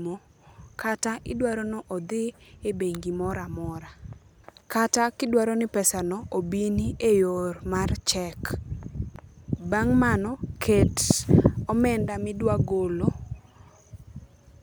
kata idwaroni odhi e bengi moramora, kata kidwaroni pesa no obini e yor mar cheque. Bang' mano, ket omenda midwa golo,